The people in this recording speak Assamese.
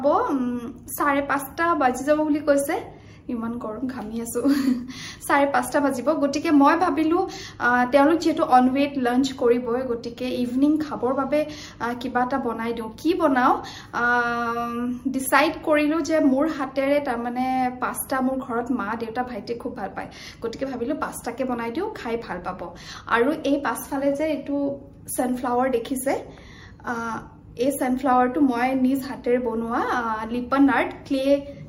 চাৰে পাঁচটা বাজি যাব বুলি কৈছে ইমান গৰম ঘামি আছোঁ চাৰে পাঁচটা বাজিব গতিকে মই ভাবিলোঁ তেওঁলোক যিহেতু অনৱেট লাঞ্চ কৰিবই গতিকে ইভিনিং খাবৰ বাবে কিবা এটা বনাই দিওঁ কি বনাওঁ ডিচাইড কৰিলোঁ যে মোৰ হাতেৰে তাৰমানে পাঁচটা মোৰ ঘৰত মা দেউতা ভাইটিয়ে খুব ভাল পায় গতিকে ভাবিলোঁ পাঁচটাকে বনাই দিওঁ খাই ভাল পাব আৰু এই পাছফালে যে এইটো চানফ্লাৱাৰ দেখিছে এই চানফ্লাৱাৰটো মই নিজ হাতেৰে বনোৱা লিপন আৰ্ট ক্লে'